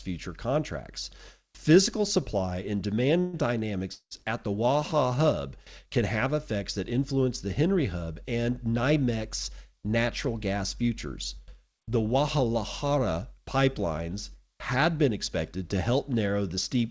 future contracts. Physical supply and demand dynamics at the Waha hub can have effects that influence the Henry hub and NYMEX natural gas futures. The Wahalajara pipelines had been expected to help narrow the steep